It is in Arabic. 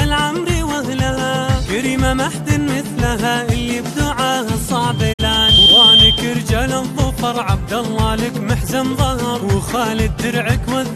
العمري وأهلها كريمة محد مثلها اللي بدعاها الصعب لان وانك رجال الظفر عبد الله لك محزن ظهر وخالد درعك